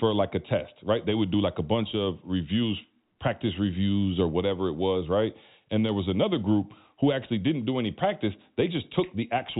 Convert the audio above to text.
for like a test, right? They would do like a bunch of reviews, practice reviews or whatever it was, right? And there was another group who actually didn't do any practice; they just took the actual